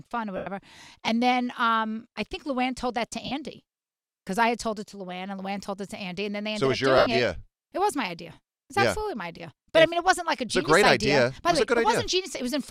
fun or whatever. And then um, I think Luann told that to Andy because I had told it to Luann and Luann told it to Andy. And then they ended so it was your idea. It. it. was my idea. It's yeah. absolutely my idea. But I mean, it wasn't like a genius a great idea. idea. By the way, it idea. wasn't genius. It was in